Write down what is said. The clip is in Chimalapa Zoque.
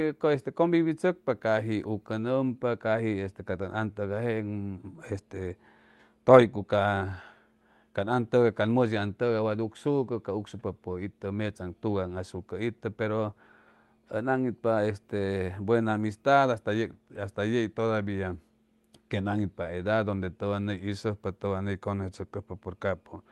este tojcu cag ang fugay ca modos ang togay way uscuca ca uscupape ito metsaong tugong secret oy anitpa este buquus amistad ja esto y todavia que ang anitpa edad donde towang jeg isoypa jeg tog congestsocpa